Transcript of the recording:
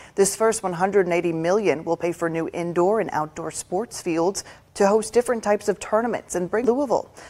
This first $180 million will pay for new indoor and outdoor sports fields to host different types of tournaments and bring Louisville.